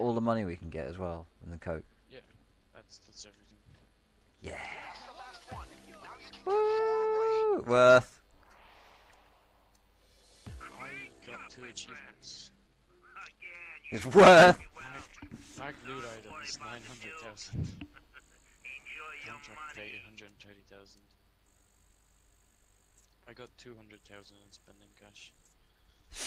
all the money we can get as well? in the coat? Yeah, that's, that's everything. Yeah. Woo! Worth. I got two achievements. It's worth. My, loot items 900,000. Contract 830,000. I got 200,000 in spending cash.